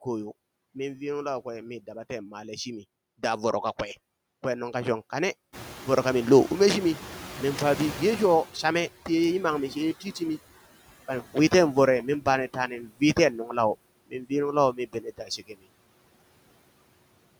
koyo, min vii nung lau kwe mi daba teen male shimi da voro kakwe, kwen nung ka shong kane voro kaminlo ume shimi min fabi geshoo shame tiye yimammi sheye titimi, ɓan wi teen voroe min bani taani viiteen nung lau, min vii nung lau mi bene da shekemi.